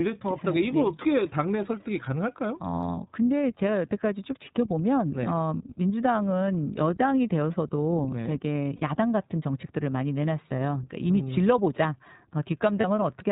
미래통합당에 네. 이거 네. 어떻게 당내 설득이 가능할까요? 어 근데 제가 여태까지 쭉 지켜보면 네. 어 민주당은 여당이 되어서도 네. 되게 야당 같은 정책들을 많이 내놨어요. 그니까 이미 음. 질러보자. 어, 뒷감당은 어떻게